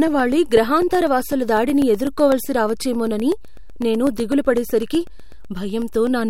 మానవాళి గ్రహాంతరవాసుల దాడిని ఎదుర్కోవలసి రావచ్చేమోనని నేను దిగులు పడేసరికి, భయంతో నా